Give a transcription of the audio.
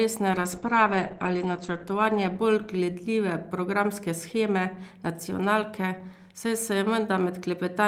resne razprave ali načrtovanje bolj gledljive programske sheme nacionalke, saj se je menda med klepetanjem